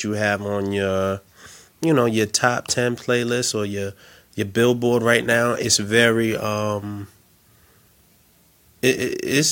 you have on your, you know, your top ten playlist or your your billboard right now, it's very um, it, it's